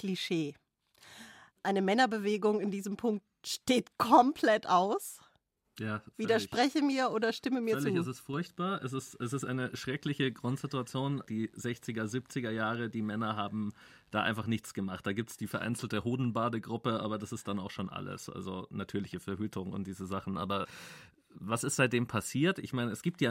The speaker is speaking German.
Klischee. Eine Männerbewegung in diesem Punkt steht komplett aus. Ja, Widerspreche mir oder stimme mir völlig zu. Es ist furchtbar. Es ist, es ist eine schreckliche Grundsituation. Die 60er, 70er Jahre, die Männer haben da einfach nichts gemacht. Da gibt es die vereinzelte Hodenbadegruppe, aber das ist dann auch schon alles. Also natürliche Verhütung und diese Sachen. Aber was ist seitdem passiert? Ich meine, es gibt ja